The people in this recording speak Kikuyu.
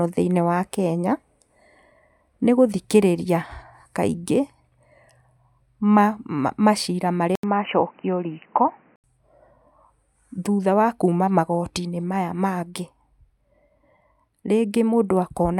thĩiniĩ wa Kenya, nĩ gũthikĩrĩria kaingĩ, maciira marĩa macokio riko, thutha wa kuma magoti-inĩ maya mangĩ. Rĩngĩ mũndũ akona